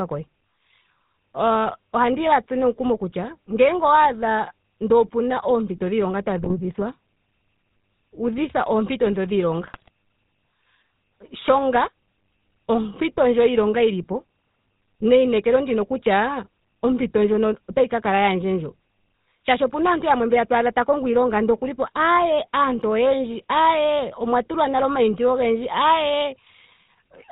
koye. Aah ohandi ya tus nee omukumo kutya ngele owaadha ndele opena oompito dhiilonga tadhi udhithwa. udhitha oompito dhoka dhiilonga. Shonga ompito ndjo yiilonga ndjo yilipo neinekelo ndino kutya ompito ndjino otayi ka kala yandje ndjo. Shaashi opena aantu yamwe mbeya to adha ta kongo iilonga ndele okuli po aaye aantu oyendji. ayee omwa tulwa nale omaindilo ogendji. aaye